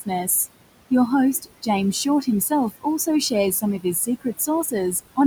business. Your host, James Short himself, also shares some of his secret sources on